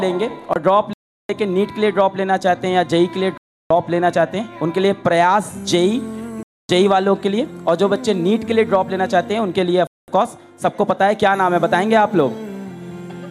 लेंगे और ड्रॉप लेके नीट के लिए ड्रॉप लेना चाहते हैं या जेई e e के लिए ड्रॉप लेना चाहते हैं उनके लिए प्रयास जेई जेई e वालों के लिए और जो बच्चे नीट के लिए ड्रॉप लेना चाहते हैं उनके लिए ऑफकोर्स सबको पता है क्या नाम है बताएंगे आप लोग